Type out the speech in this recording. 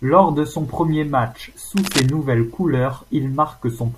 Lors de son premier match sous ses nouvelles couleurs il marque son